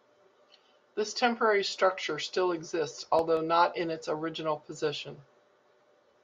This temporary structure still exists although not in its original position.